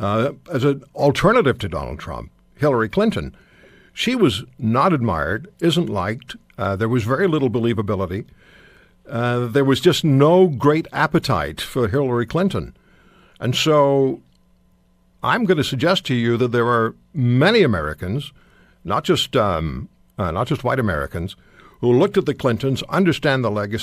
uh, as an alternative to Donald Trump, Hillary Clinton, she was not admired, isn't liked. Uh, there was very little believability. Uh, there was just no great appetite for Hillary Clinton. And so I'm going to suggest to you that there are many Americans, not just, um, uh, not just white Americans, who looked at the Clintons, understand the legacy,